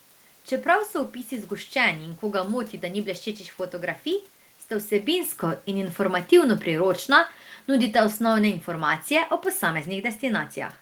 Čeprav so opisi zgoščeni in koga moti, da ni bleščečih fotografij, sta vsebinsko in informativno priročna, nudita osnovne informacije o posameznih destinacijah.